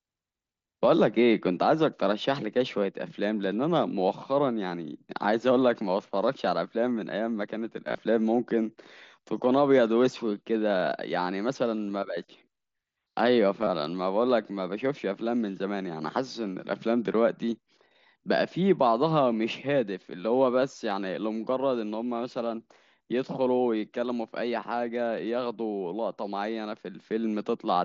بقول لك ايه كنت عايزك ترشح لي كده شويه افلام لان انا مؤخرا يعني عايز اقول لك ما بتفرجش على افلام من ايام ما كانت الافلام ممكن تكون ابيض واسود كده يعني مثلا ما بقتش ايوه فعلا ما بقول لك ما بشوفش افلام من زمان يعني حاسس ان الافلام دلوقتي بقى في بعضها مش هادف اللي هو بس يعني لمجرد ان هم مثلا يدخلوا يتكلموا في اي حاجة ياخدوا لقطة معينة في الفيلم تطلع